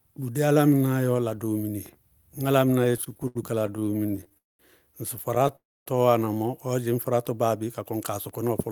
bʋdé álámɩnáá yɛ ɔ la doomini. Ñŋ álámɩná yɛ sukúru kala doo mini, ŋsɩ farárátɔɔ wáanamɔɔ, ɔɔdzɩñ farárátɔ báa bé ka kɔŋ kaa sɔkɔná ɔ fɔlɔɔ